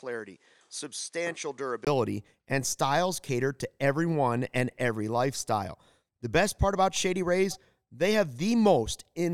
clarity, substantial durability, and styles catered to everyone and every lifestyle. The best part about Shady Rays, they have the most